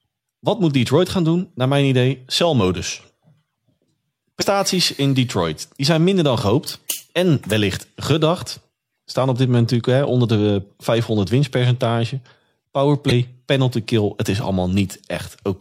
Wat moet Detroit gaan doen? Naar mijn idee, celmodus. Prestaties in Detroit. Die zijn minder dan gehoopt en wellicht gedacht. Staan op dit moment natuurlijk hè, onder de 500 eh, winstpercentage. Powerplay, penalty kill, het is allemaal niet echt